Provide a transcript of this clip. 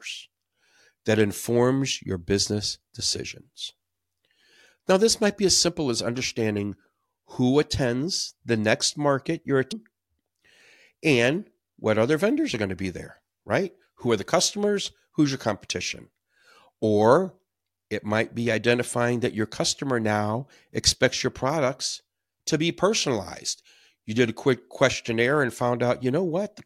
that informs your business decisions. Now, this might be as simple as understanding who attends the next market you're attending and what other vendors are going to be there, right? Who are the customers? Who's your competition? Or it might be identifying that your customer now expects your products to be personalized. You did a quick questionnaire and found out, you know what? The